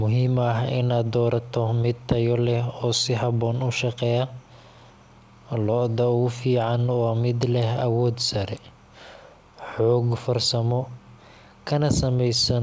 muhiim ah in aad doorato mid tayo leh oo si habboon u shaqeeya. Loda ugu fiican waa mid leh awood sare, xoog farsamo, kana samaysan